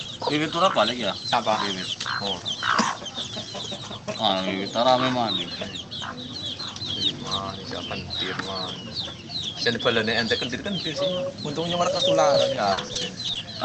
Wiwit apa lagi ya? Apa? Wiwit. Oh. Ah, wiwit rame maning. Maning siapa ya, kentir man. Bisa dibalane ente kentir-kentir sih. Untungnya mereka ketularan ya.